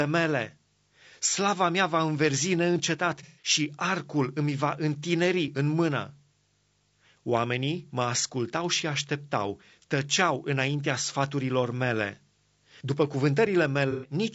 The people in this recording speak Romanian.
mele. Slava mea va înverzi neîncetat și arcul îmi va întineri în mână. Oamenii mă ascultau și așteptau, tăceau înaintea sfaturilor mele. După cuvântările mele,